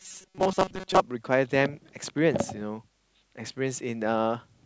most of the job require them experience you know experience in uh